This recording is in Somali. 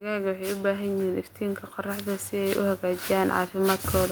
Digaagga waxay u baahan yihiin iftiinka qorraxda si ay u hagaajiyaan caafimaadkooda.